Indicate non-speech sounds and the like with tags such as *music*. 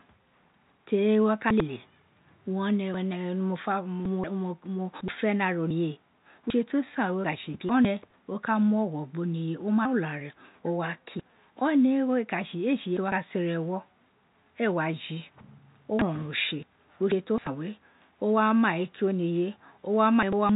ti ireye wa ka lele wun *hesitation* mo fẹ ni ara oniye, utse to san we ka tse gin one muogho gbo ni fe, o ma riolare owa kin éé tsi *hesitation* irefe to wa ka sere ewo ee wa fi eren oronron utse ren *unintelligible* o wa mai kin oniye o wa mai